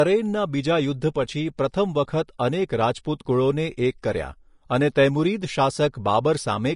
તરૈનના બીજા યુદ્ધ પછી પ્રથમ વખત અનેક રાજપૂત કુળોને એક કર્યા અને તૈમુરીદ શાસક બાબર સામે